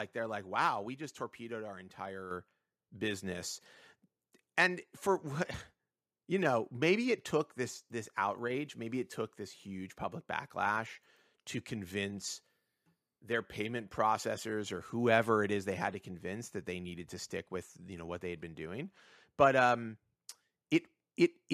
like they're like, wow, we just torpedoed our entire business. And for what you know, maybe it took this this outrage, maybe it took this huge public backlash to convince their payment processors or whoever it is they had to convince that they needed to stick with, you know, what they had been doing. But um it it